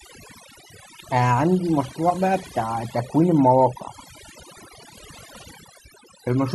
آه عندي مشروع بقى بتاع تكوين المواقع المشروع